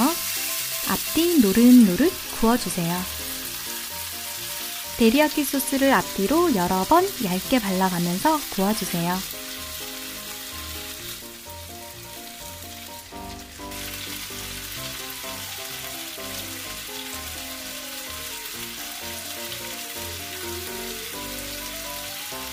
앞뒤 노릇노릇 구워주세요. 데리야끼 소스를 앞뒤로 여러 번 얇게 발라가면서 구워주세요.